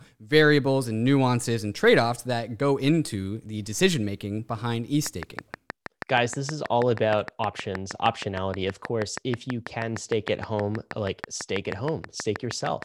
variables and nuances and trade-offs that go into the decision making behind ETH staking guys, this is all about options, optionality. Of course, if you can stake at home, like stake at home, stake yourself.